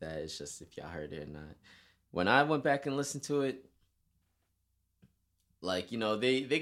that. It's just if y'all heard it or not. When I went back and listened to it, like you know, they they